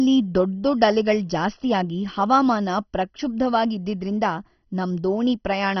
ದೊಡ್ದೊಡ್ ಅಲೆಗಳ್ ಜಾಸ್ತಿಯಾಗಿ‌ ಹವಾಮಾನ ಪ್ರಕ್ಷುಬ್ಧವಾಗ್‌ ಇದ್ದಿದ್ರಿಂದ ನಮ್ ದೋಣಿ ಪ್ರಯಾಣ